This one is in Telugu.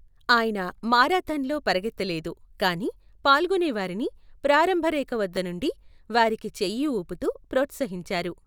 ఆయన మారాథాన్లో పరుగెత్తలేదు, కానీ పాల్గొనేవారిని ప్రారంభ రేఖ వద్ద నుండి వారికి చెయ్యి ఊపుతూ ప్రోత్సహించారు.